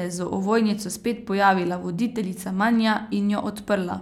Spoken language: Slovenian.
je z ovojnico spet pojavila voditeljica Manja in jo odprla.